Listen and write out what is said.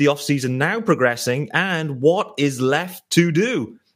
the offseason now progressing and what is left to do?